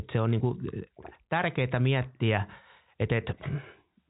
et se on niinku tärkeää miettiä, että et,